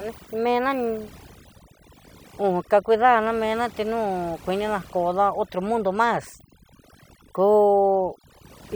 né mena ni on ka cuidarna mena tinóo, kuinina toda otro mundo más koo